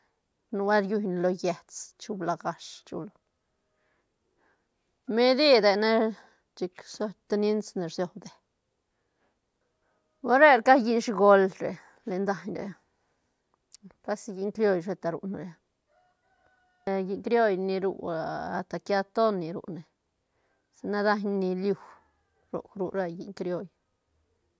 nubuelt riuñne lo yets chuc blagash chu lone medide ne chic siod deë huire rca lliñ sgol re len daiñ re casi lliñ crioll sheta nu ne re lliñ crioll ni ru asta quiatoni ru ne sa nac daiñ ñiliu roc ru ra lliñ crioll